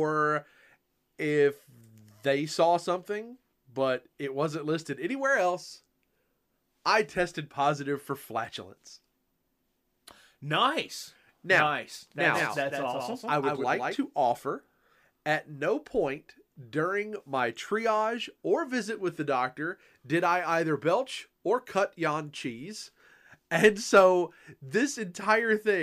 or if they saw something but it wasn't listed anywhere else. I tested positive for flatulence. Nice. Now, nice. That's, now, that's awesome. I would like to offer at no point during my triage or visit with the doctor did I either belch or cut yon cheese. And so this entire thing